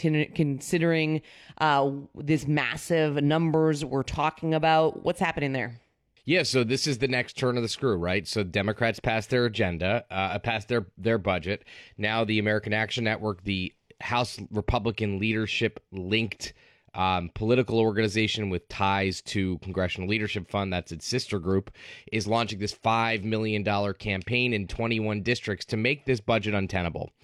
continu- considering uh, this massive numbers we're talking about. What's happening there? Yeah, so this is the next turn of the screw, right? So Democrats passed their agenda, uh, uh passed their their budget. Now the American Action Network, the House Republican leadership linked um, political organization with ties to Congressional Leadership Fund, that's its sister group, is launching this $5 million campaign in 21 districts to make this budget untenable,